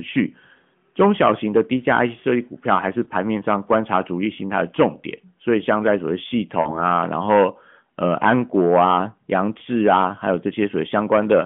续。中小型的低价 IC 设计股票，还是盘面上观察主力形态的重点。所以像在所谓系统啊，然后呃安国啊、杨志啊，还有这些所谓相关的